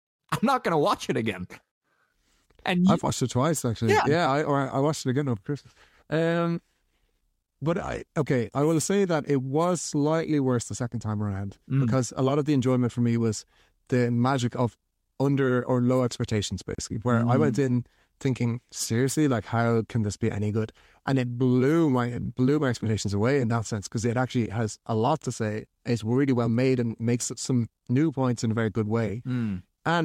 not going to watch it again. And you, I've watched it twice actually. Yeah, yeah I, I watched it again over Christmas. Um, but I okay, I will say that it was slightly worse the second time around mm. because a lot of the enjoyment for me was the magic of under or low expectations, basically, where mm. I went mm. in thinking, seriously, like how can this be any good? And it blew my it blew my expectations away in that sense because it actually has a lot to say. It's really well made and makes some new points in a very good way. Mm. And